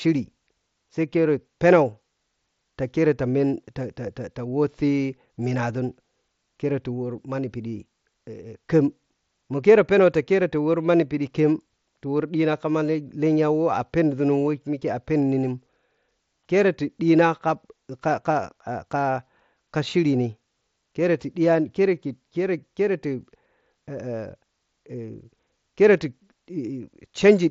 shiri sai kere phenoh ta kere ta mhen tatata ta tawusi minaȝun kitiwo manni phiɗi khen me kere phenoh kere ta wo manni phiɗi ti wor ɗina kama lenya wo a phenȝuning wo mike a phening keti ɗhina ka-ka-ka-ka shirin kereti di yani ketiketei kere kereti chanji